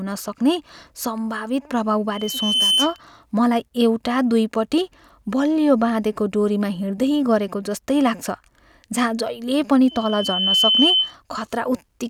हुनसक्ने सम्भावित प्रभावबारे सोच्दा त मलाई एउटा दुईपट्टी बलियो बाँधेको डोरीमा हिँड्दै गरेको जस्तै लाग्छ जहाँ जहिल्यै पनि तल झर्न सक्ने खतरा उत्तिकै